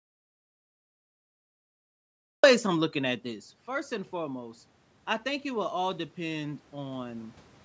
ways I'm looking at this. First and foremost, I think it will all depend on